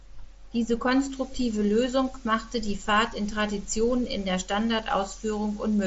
Diese konstruktive Lösung machte die Fahrt in Traktion in der Standardausführung